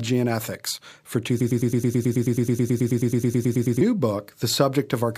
and Ethics for new book, the subject of our